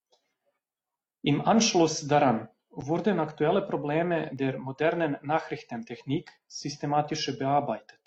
Im Anschluss daran wurden aktuelle Probleme der modernen Nachrichtentechnik systematische bearbeitet.